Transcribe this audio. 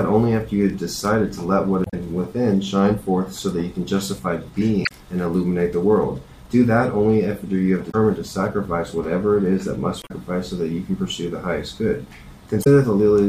only after you have decided to let what in within shine forth so that you can justify being and illuminate the world. Do that only after you have determined to sacrifice whatever it is that must sacrificed so that you can pursue the highest good. Consider the lilies